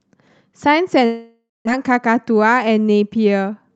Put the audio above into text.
Science Centre Jalan Kakatua and Napier